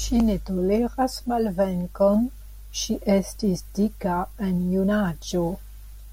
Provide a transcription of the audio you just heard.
Ŝi ne toleras malvenkon, ŝi estis dika en junaĝo.